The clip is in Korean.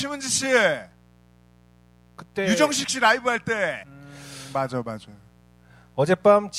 심은지 씨. 그때 유정식 씨 라이브 할 때. 음... 맞아, 맞아. 어젯밤